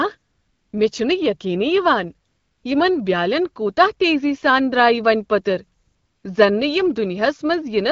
مےٚ چُھنہٕ یقینٕیہ یوان یِمن بیالین کوتاہ تیزی سان درٛایہ وونہٕ پٔتٕرِ۔ زن نہٕ یِم دُنیاہس منٛز ینٕس